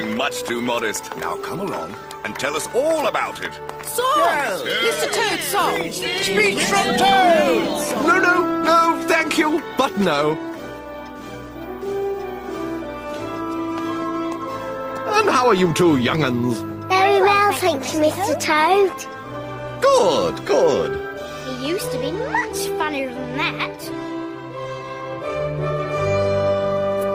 much too modest. Now come along and tell us all about it. Songs! Yes. Mr Toad song! Speech from Toads. No, no, no, thank you, but no. And how are you two young'uns? Thank you, Mr. Toad. Good, good. It used to be much funnier than that.